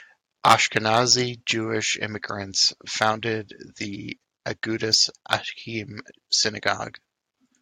Ashkenazy Jewish immigrants founded the Agudas Achim Synagogue.